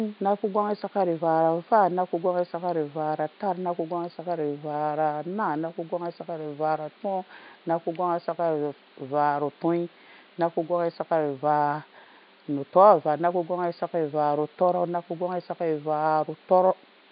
naku gonga sɔka ri vaa ra avaa naku gɔnga soka ri ivaa ra ataar naku gonga soka ri ivaa ra anaa naku gonga soka ri ivaara atɔɔ naku gonga soka ri ivaa ru utɔnyin naku gonga soka ri ivaa ru tɔvaa naku gonga soka ri ivaa ru tɔrɔk naku gonga soka ri ivaa ru tɔrɔk